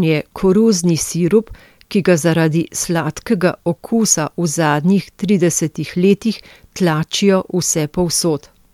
je koruzni sirup, ki ga zaradi sladkega okusa v zadnjih tridesetih letih tlačijo vsepovsod.